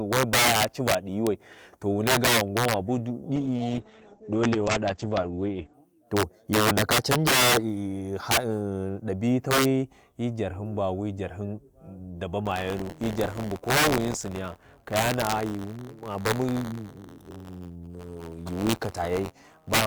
we ba ya civa ɗi yuuwai to wunei ga to wangwan wa bu ɗi’i dole waɗa civa ɗi we’e, to ghi wu ndaka canja ɗabi’i tawi, hyi jarhyin ba wi jarhyin dabawayan hyi jarhyin bu kowini saniya, kayana’a ma bamu yuuwi kalayan, ba